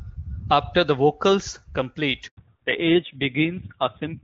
After the vocals complete, The Edge begins a simple